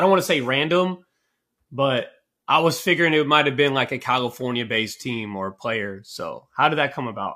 don't want to say random, but I was figuring it might have been like a California based team or player. So how did that come about?